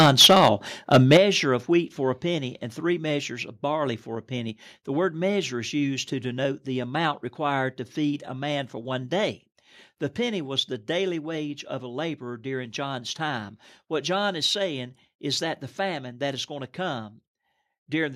John saw a measure of wheat for a penny and three measures of barley for a penny. The word measure is used to denote the amount required to feed a man for one day. The penny was the daily wage of a laborer during John's time. What John is saying is that the famine that is going to come during the